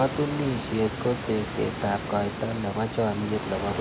Katunisyet ko tekseetab kaita nebo chomnyet nebo